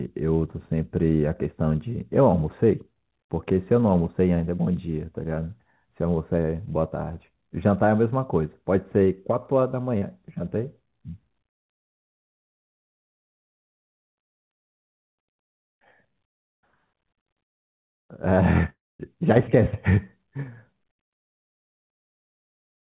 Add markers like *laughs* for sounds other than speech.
Eu uso sempre a questão de eu almocei, porque se eu não almocei ainda é bom dia, tá ligado? Se eu almocei, é boa tarde. Jantar é a mesma coisa, pode ser quatro horas da manhã, jantei? É, *laughs* já esquece.